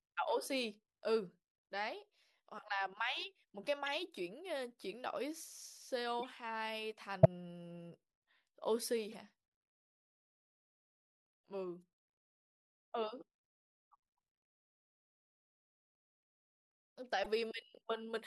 tạo oxy ừ đấy hoặc là máy một cái máy chuyển à, chuyển đổi CO2 thành oxy hả ừ ừ tại vì mình mình mình